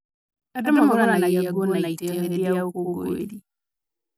Andũ magũranagia nguo na itio hĩndĩ ya ũkũngũĩri